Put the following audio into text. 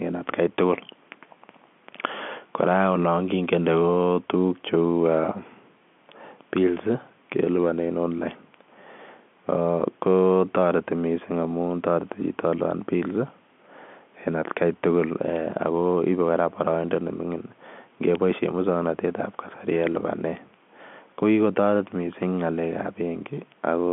en at gai tugul kora olaan kiingende ko tuguuk che uu eeh [bills] ii kelupaneen [online] ko taretii missing amuun taretii chitoo kolupaan [build] ii en at gai tugul ako kora ibe baraindaa ne mingiin nebaisheen musangnatet ab kasari en lupaneet ko kikotaret missing ngalek ab benki ako